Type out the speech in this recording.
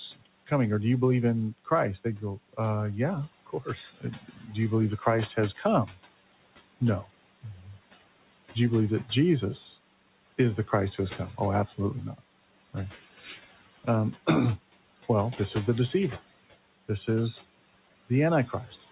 coming or do you believe in Christ? They'd go, uh, yeah. Of course. Uh, do you believe the Christ has come? No. Mm-hmm. Do you believe that Jesus is the Christ who has come? Oh, absolutely not. Right. Um, well, this is the deceiver. This is the Antichrist.